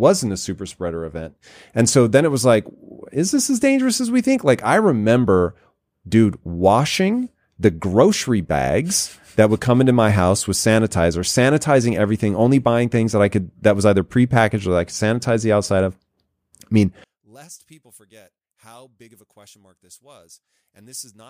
wasn't a super spreader event. And so then it was like, is this as dangerous as we think? Like I remember, dude, washing the grocery bags that would come into my house with sanitizer, sanitizing everything, only buying things that I could that was either prepackaged or that I could sanitize the outside of. I mean, lest people forget how big of a question mark this was. And this is not